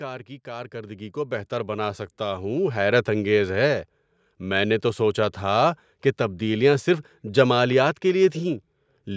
کار کی کارکردگی کو بہتر بنا سکتا ہوں حیرت انگیز ہے۔ میں نے تو سوچا تھا کہ تبدیلیاں صرف جمالیات کے لیے تھیں،